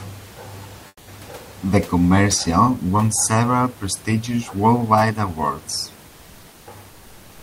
The commercial won several prestigious worldwide awards.